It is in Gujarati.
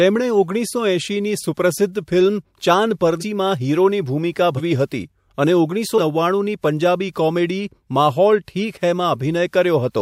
તેમણે ઓગણીસસો એંશીની સુપ્રસિદ્ધ ફિલ્મ 'ચાન પરદેસી' માં હીરોની ભૂમિકા ભજવી હતી અને ઓગણીસો નવ્વાણુંની પંજાબી કોમેડી 'માહૌલ ઠીક હૈ' માં અભિનય કર્યો હતો.